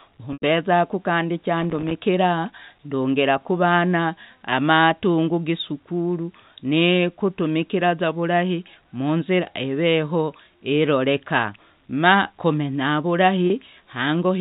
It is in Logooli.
vombezangaku kandi chandumikiranga, ndungiraku avana amatungu gisukuru nikutumikiraza munzira eveho eveho eroreka makomenya vurahi hango